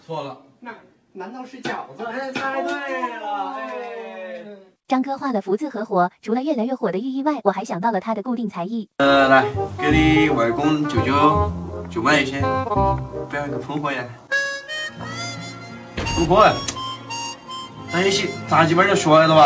错了。那难道是饺子？猜对了。哎。张哥画了福字合伙，除了越来越火的寓意外，我还想到了他的固定才艺。呃，来，给你外公舅舅。就买一些，不要一个喷火烟。不会，咱一起杂技班就学来了